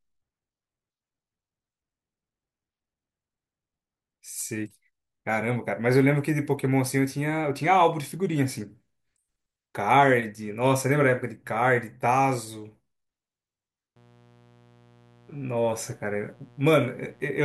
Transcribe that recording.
Sei. Caramba, cara. Mas eu lembro que de Pokémon, assim, eu tinha, eu tinha álbum de figurinha, assim. Card, nossa, lembra a época de Card, Tazo? Nossa, cara. Mano, eu, eu